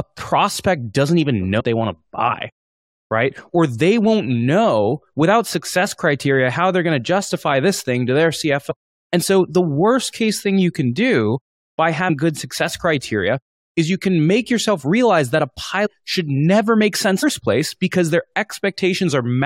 a prospect doesn't even know they want to buy right? Or they won't know without success criteria how they're going to justify this thing to their CFO. And so the worst case thing you can do by having good success criteria is you can make yourself realize that a pilot should never make sense first place because their expectations are